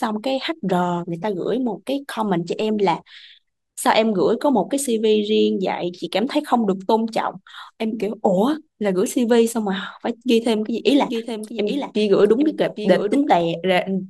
xong cái HR người ta gửi một cái comment cho em là sao em gửi có một cái CV riêng vậy chị cảm thấy không được tôn trọng em kiểu ủa là gửi CV xong mà phải ghi thêm cái gì ý là em chỉ gửi đúng cái kệp đẹp tính tè ra